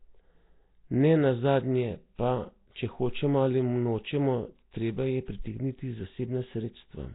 Ne nazadnje pa, če hočemo ali nočemo, treba je pritegniti zasebna sredstva.